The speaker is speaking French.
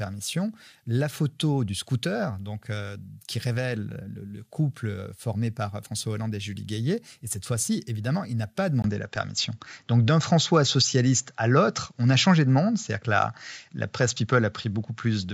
permission, la photo du scooter, donc euh, qui révèle le, couple formé par François Hollande et Julie Gayet, Et cette fois-ci, évidemment, il n'a pas demandé la permission. Donc d'un François socialiste à l'autre, on a changé de monde, c'est-à-dire que la presse people a pris beaucoup plus de